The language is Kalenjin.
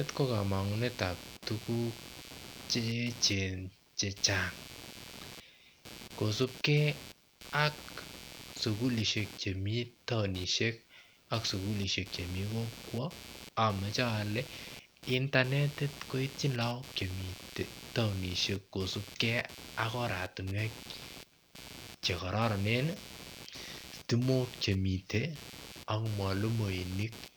ko komngunetab tuguk chechang kosupkee ak sugulishek Chemi taonishek ak sugulishek Chemi kokwo amoche ole intanetit koityi lagok Chemi taonishek kosupkee ak oratinwek chekororoneni situmok chemiten ak mwalimuinik